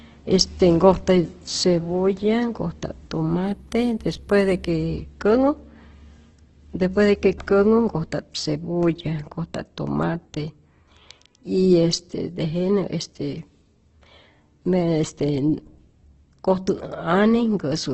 este nkojtayut cebolla, nkojta't tomate, despues de que känhu despues de que känhu nkojta't cebolla, nkojta't tomate y este tejenä este nä este nkojtu't ä ane' nkä'sutät